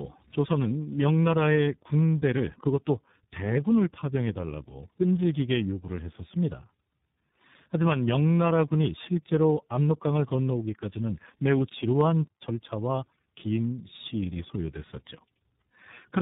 조선은 명나라의 군대를 그것도 대군을 파병해 달라고 끈질기게 요구를 했었습니다. 하지만 명나라군이 실제로 압록강을 건너오기까지는 매우 지루한 절차와 긴 시일이 소요됐었죠.